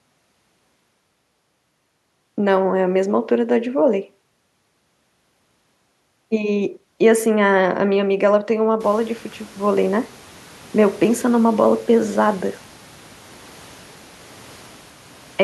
não, é a mesma altura da de vôlei. E, e assim, a, a minha amiga, ela tem uma bola de futevôlei, né? Meu, pensa numa bola pesada. É